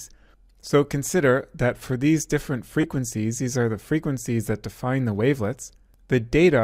So consider that for these different frequencies, these are the frequencies that define the wavelets, the data,